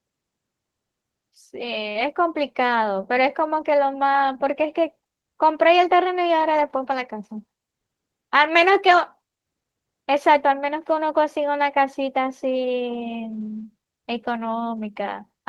sí, es complicado, pero es como que lo más, porque es que compré el terreno y ahora después para la casa. Al menos que, exacto, al menos que uno consiga una casita así económica.